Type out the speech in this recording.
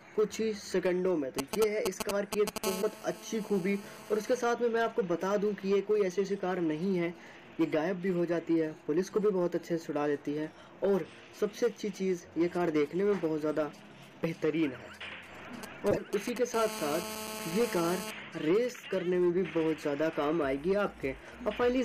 कुछ ही सेकंडों में तो ये है इस कार की एक बहुत अच्छी खूबी और उसके साथ में मैं आपको बता दूं कि ये कोई ऐसी ऐसी कार नहीं है ये गायब भी हो जाती है पुलिस को भी बहुत अच्छे से छुड़ा देती है और सबसे अच्छी चीज़ ये कार देखने में बहुत ज़्यादा बेहतरीन है उसी के साथ साथ ये कार रेस करने में भी बहुत ज़्यादा काम आएगी आपके और फाइनली